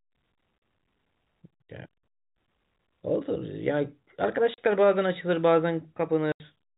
Ya, olur ya arkadaşlıklar bazen açılır bazen kapanır